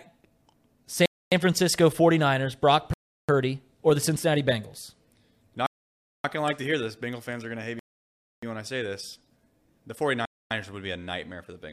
San Francisco 49ers, Brock Purdy, or the Cincinnati Bengals. Not gonna like to hear this. Bengal fans are gonna hate me when I say this. The 49ers would be a nightmare for the